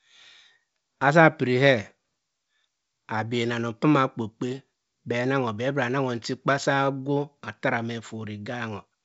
aza piri khe aben anong pa ana kpokpe beh nangho beh bra anang ho beh bra anongho nchikpa sah agwo ataro moh iforr igangho